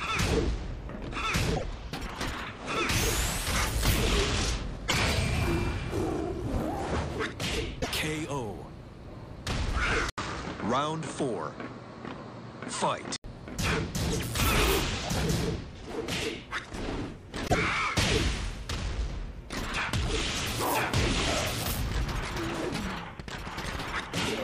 Round four. Fight.